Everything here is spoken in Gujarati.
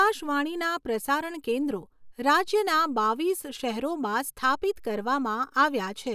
આકાશવાણીના પ્રસારણ કેન્દ્રો રાજ્યના બાવીસ શહેરોમાં સ્થાપિત કરવામાં આવ્યા છે.